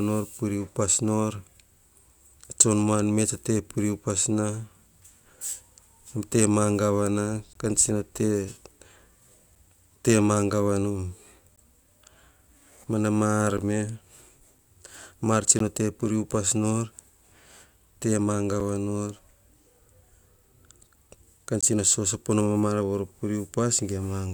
nor ka taer pa sata.